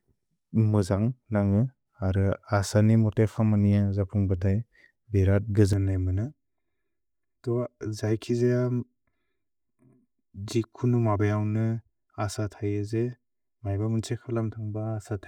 मोजन्ग् नन्गु अरे अस नि मुते क्समनि य जर्पुन्ग् ब्ल थये, बिरत् गिजने मुन। तो जैकि जय जि कुनु मबेयौने अस थये जे, मैब मुन्छे क्सलम् थन्ग्ब अस